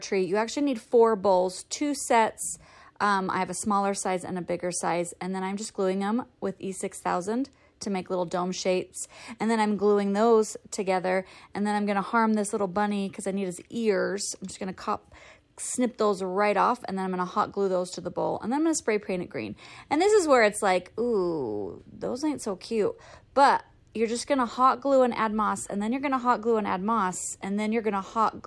Tree. You actually need four bowls, two sets. Um, I have a smaller size and a bigger size, and then I'm just gluing them with E6000 to make little dome shapes. And then I'm gluing those together, and then I'm gonna harm this little bunny because I need his ears. I'm just gonna cop snip those right off and then I'm going to hot glue those to the bowl and then I'm going to spray paint it green. And this is where it's like, ooh, those ain't so cute. But you're just going to hot glue and add moss and then you're going to hot glue and add moss and then you're going to hot